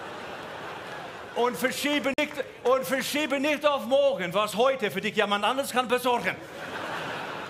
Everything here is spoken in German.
Und verschiebe, nicht, und verschiebe nicht auf morgen, was heute für dich jemand anders kann besorgen.